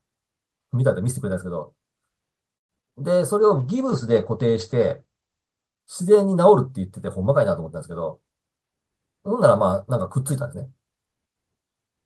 見たって見せてくれたんですけど。で、それをギブスで固定して、自然に治るって言ってて、ほんまかいなと思ったんですけど、ほんならまあ、なんかくっついたんですね。